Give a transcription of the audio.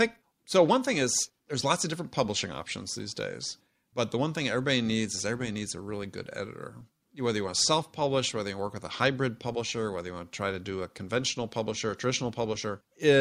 think so. One thing is there's lots of different publishing options these days. But the one thing everybody needs is everybody needs a really good editor. Whether you want to self publish, whether you work with a hybrid publisher, whether you want to try to do a conventional publisher, a traditional publisher,